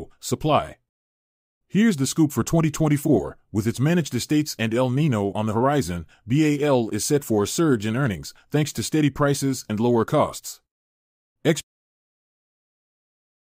supply. Here's the scoop for 2024. With its managed estates and El Nino on the horizon, BAL is set for a surge in earnings thanks to steady prices and lower costs. Expectations are high with a forecasted